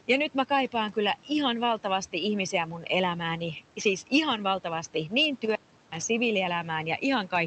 Ja nyt mä kaipaan kyllä ihan valtavasti ihmisiä mun elämääni, siis ihan valtavasti niin siviilielämään ja ihan